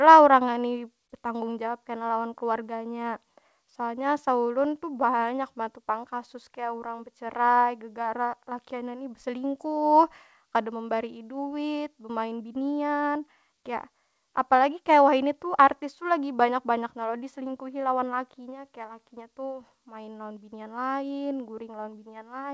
lah urangnya ni betanggung jawab kena lawan keluarganya? Soalnya asa ulun tu banyak banar tentang kasus kaya urang becerai gegara lakiannya ni beselingkuh, kada membarii duit, bemain binian. kaya, apalagi kaya wahini tuh, artis tuh lagi banyak- banyaknya lo diselingkuhi lawan lakinya. Kaya lakinya tuh, main lawan binian lain, guring lawan binian